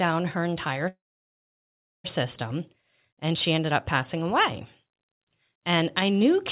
down her entire system, and she ended up passing away. And I knew